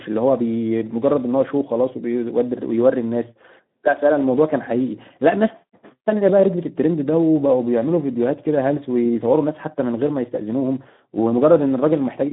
مش اللي هو بي مجرد ان هو شو خلاص وبيودر ويوري الناس لا فعلا الموضوع كان حقيقي لا ناس تانية بقى ركبت الترند ده وبقوا بيعملوا فيديوهات كده هلس ويصوروا الناس حتى من غير ما يستأذنوهم ومجرد ان الراجل محتاج